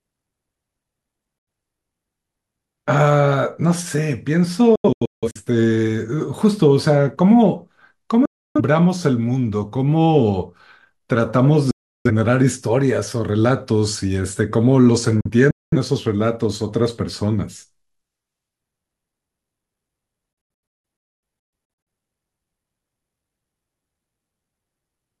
Ah, no sé, pienso, este, justo, o sea, ¿cómo, cómo nombramos el mundo? ¿Cómo tratamos generar historias o relatos y este, cómo los entienden esos relatos otras personas?